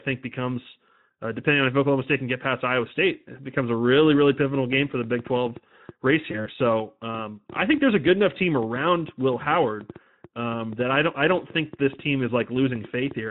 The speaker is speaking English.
think becomes uh, depending on if Oklahoma State can get past Iowa State, becomes a really really pivotal game for the Big Twelve race So um, I think there's a good enough team around Will Howard um, that I don't I don't think this team is like losing faith here